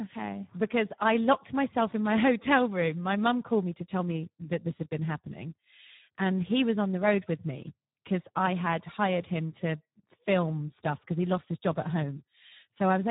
Okay. Because I locked myself in my hotel room. My mum called me to tell me that this had been happening. And he was on the road with me because I had hired him to film stuff because he lost his job at home. So I was